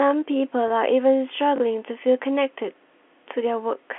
some people are even struggling to feel connected to their work